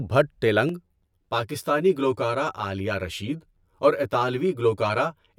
بھٹ ٹیلنگ، پاکستانی گلوکارہ عالیہ رشید، اور اطالوی گلوکارہ